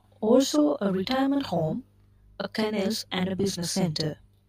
also a retirement home, a kennels and a business centre.